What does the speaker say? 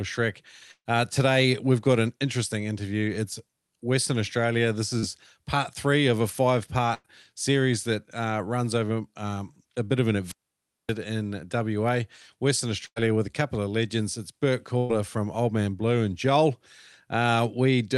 Shrek. Uh, today, we've got an interesting interview. It's Western Australia. This is part three of a five part series that uh, runs over um, a bit of an in WA, Western Australia, with a couple of legends. It's Bert Calder from Old Man Blue and Joel. Uh, we